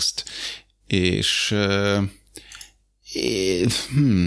és e, hmm,